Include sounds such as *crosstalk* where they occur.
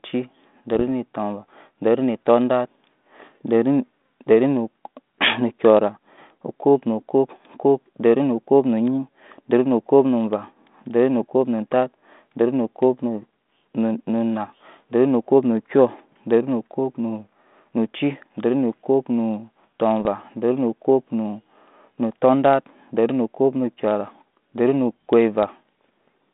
derinetɔvaa deinetɔdat derino derino *noise* kyɔra kop no kop kop dereinkopnonyi deriino kopnovaa derinokop na tat derinokop nona derinokop nonkyɔ dernokopnoci derinokopno tɔva derinokoponotɔdart derino kopno kyɔra dern ekoiva.